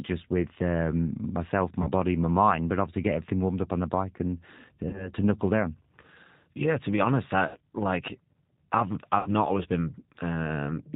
just with um, myself, my body, my mind, but obviously get everything warmed up on the bike and to knuckle down. Yeah, to be honest, I like I've I've not always been um,